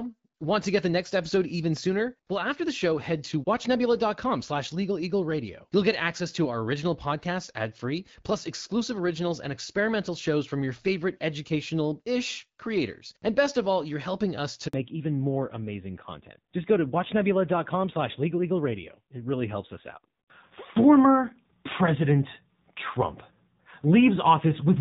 Want to get the next episode even sooner? Well, after the show, head to watchnebula.com slash legal eagle radio. You'll get access to our original podcasts, ad-free, plus exclusive originals and experimental shows from your favorite educational-ish creators. And best of all, you're helping us to make even more amazing content. Just go to watchnebula.com slash legal eagle radio. It really helps us out. Former President Trump leaves office with